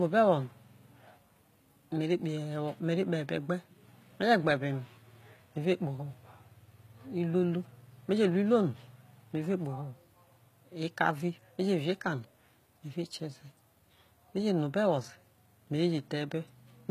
ebr gbe me je gbe ebe no me re kpo uluo lu me je lu iituo no me re kpo ho eka ri me je vi eka no me re kieze me je